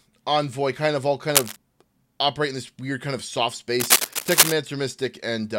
envoy kind of all kind of operate in this weird kind of soft space. Technomancer, Mystic, and